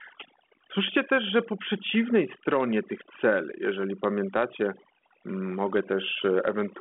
Słyszycie też, że po przeciwnej stronie tych cel, jeżeli pamiętacie, mm, mogę też e,